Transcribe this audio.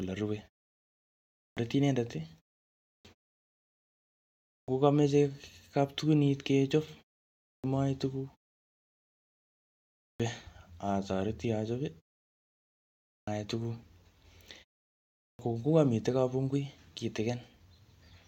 ole rue, atoreti inendet kameche kaptugunit kechop, kimae tuguk, atoreti achope sikemae tuguk. Ko ngokamite kabungui kitikin